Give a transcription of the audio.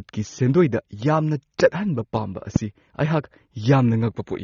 ꯀꯥꯔꯗꯀꯤ ꯁꯦꯟꯗꯣꯏꯗ ꯌꯥꯝꯅ ꯆꯠꯍꯟꯕ ꯄꯥꯝꯕ ꯑꯁꯤ ꯑꯩꯍꯥꯛ ꯌꯥꯝꯅ ꯉꯛꯄ ꯄꯣꯛꯏ